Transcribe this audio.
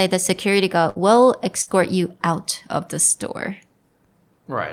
the security guard will escort you out of the store. Right.